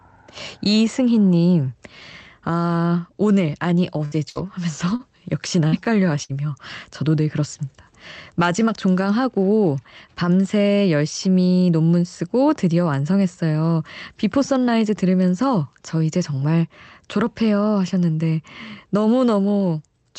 이승희님, 아, 오늘, 아니 어제죠 하면서 역시나 헷갈려 하시며 저도 늘 그렇습니다. 마지막 종강하고 밤새 열심히 논문 쓰고 드디어 완성했어요. 비포 선라이즈 들으면서 저 이제 정말 졸업해요 하셨는데 너무너무